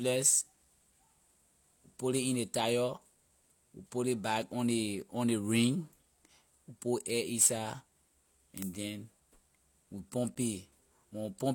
tubeless we put ley in ley tyre we put ley back on ley on ley ring we put air inside and then we pump it. when we pumping